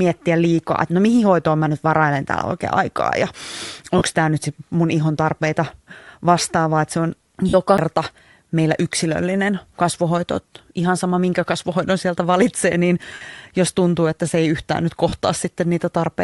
miettiä liikaa, että no mihin hoitoon mä nyt varailen täällä oikein aikaa ja onko tämä nyt sit mun ihon tarpeita vastaavaa, että se on joka kerta meillä yksilöllinen kasvohoito, ihan sama minkä kasvohoidon sieltä valitsee, niin jos tuntuu, että se ei yhtään nyt kohtaa sitten niitä tarpeita,